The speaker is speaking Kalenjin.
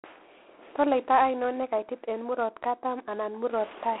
Toloiita ainon negaitit eng' mrot katam anan murot tai